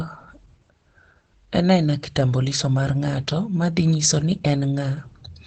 en aena kitambuliso mar ng'ato madhi ng'iso ni en ng'a.